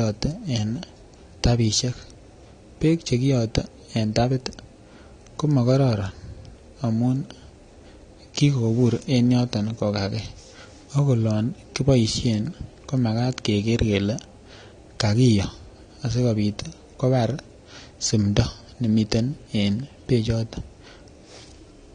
en rapishek beek chekiyote en tapit komakororon amun kikobur en yoto kokakei akolon kiboishen komakat keker kele kakiyo asikobit kobar simto nemiten en beechoto